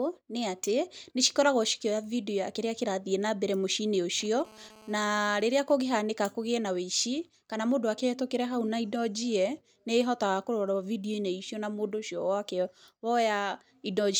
nĩ atĩ nĩ cikoragwo cikoragwo cikĩoya video ya kĩrĩa kĩrathiĩ na mbere mũciĩ-inĩ ũcio na rĩrĩa kũngĩhanĩka kũgĩe na wĩici, kana mũndũ akĩ hau na indo njie nĩhetũkĩre hau na indo njie nĩ ĩhotaga kũrorwo video -inĩ icio na mundũ ũcio woya indo